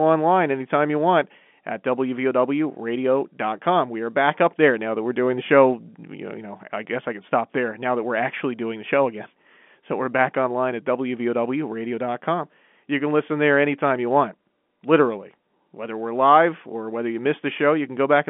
online anytime you want at wvowradio.com. We are back up there now that we're doing the show. You know, you know, I guess I can stop there now that we're actually doing the show again. So we're back online at wvowradio.com. You can listen there anytime you want, literally whether we're live or whether you missed the show, you can go back